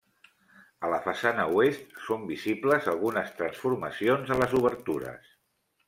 A la façana oest són visibles algunes transformacions a les obertures.